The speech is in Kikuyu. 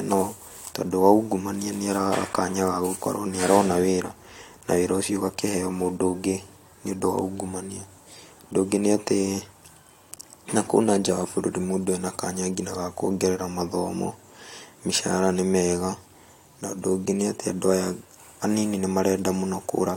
no tondũ wa ungumania nĩ araga kanya ga gũkorwo nĩ arona wĩra, na wĩra ũcio ũgakĩheo mũndũ ũngĩ nĩ ũndũ wa ungumania. Ũndũ ũngĩ nĩ atĩ na kũu na nja wa bũrũri mũndũ ena kanya ga kwongerera mathomo, mĩcara nĩ mĩega. Na ũndũ ũngĩ nĩ atĩ andũ aya anini nĩ marenda mũno kũũra